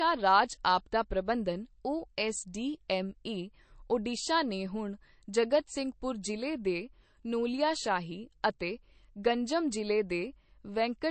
ਰਾਜ ਆਪਦਾ ਪ੍ਰਬੰਧਨ ਓਐੱਸਡੀਐੱਮਏ, ਓਡੀਸ਼ਾ ਨੇ ਹੁਣ ਜਗਤਸਿੰਘਪੁਰ ਜ਼ਿਲ੍ਹੇ ਦੇ ਨੋਲਿਯਾਸ਼ਾਹੀ ਅਤੇ ਗੰਜਮ ਜ਼ਿਲ੍ਹੇ ਦੇ